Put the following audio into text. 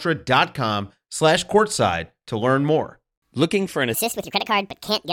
michelobultra.com slash courtside to learn more. Looking for an assist with your credit card but can't get